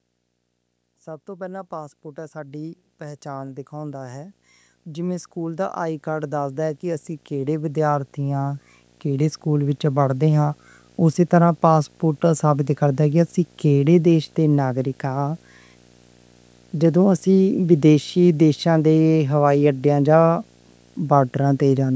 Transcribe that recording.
اصل وچ پاسپورٹ ساڈی پہچان دِسدے جیوں سکول دا آئی ڈی کارڈ ونگوں اے کہ اسی کیہڑے سٹوڈنٹ آں تے کیہڑے سکول وچ پڑھدے ہاں، اوسے طرح پاسپورٹ ثابت کردا اے ساڈا کیہڑے دیش دے ناگرک ہاں۔ جدوں اسی ویدیشی دیساں دے ہوائی اڈے یاں بارڈر دے